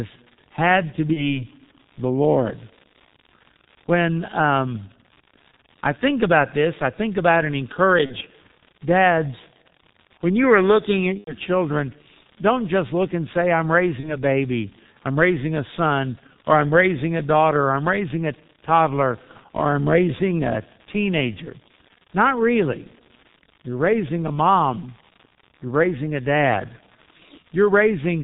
This had to be the Lord. When um, I think about this, I think about and encourage dads when you are looking at children, don't just look and say, I'm raising baby, I'm raising a son, or I'm raising a daughter, or I'm raising a toddler, or I'm raising a teenager. Not really. You're raising a mom, you're raising a dad, you're raising